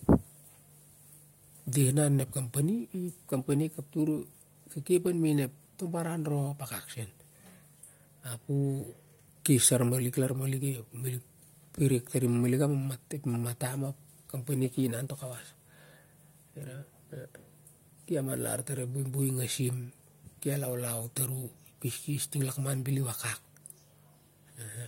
inan